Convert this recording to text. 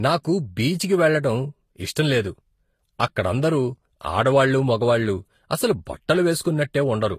నాకు బీచ్కి వెళ్ళటం ఇష్టం లేదు. అక్కడందరు ఆడవాళ్ళూ, మగవాళ్ళూ అసలు బట్టలు వేస్కున్నట్టే ఉండరు.